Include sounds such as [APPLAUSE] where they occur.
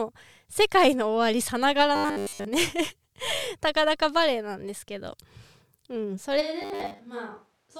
う世界の終わりさながらなんですよね [LAUGHS] たかだかバレエなんですけど、うん、それでまあそ